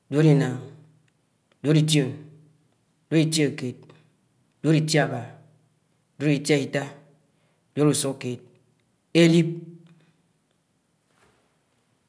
duòlinán. duòlitión. duòlitiòkèd. duòlitiábá. duòlitiáitá. duòliùsùkèd. élib